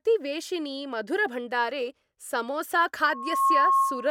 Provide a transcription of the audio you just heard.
प्रतिवेशिनि मधुरभण्डारे समोसाखाद्यस्य